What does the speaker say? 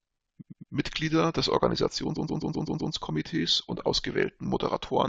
Mitglieder des Organisationskomitees und ausgewählte Moderatoren